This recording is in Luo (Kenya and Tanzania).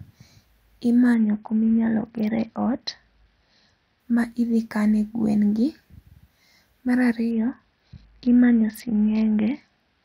imanyo kuma inyalo gerie ot, ma idhi kanie gwen gi. Mar ariyo imanyo sing'enge